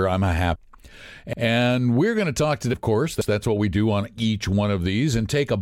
I'm a happy And we're going to talk today of course. That's what we do on each one of these and take a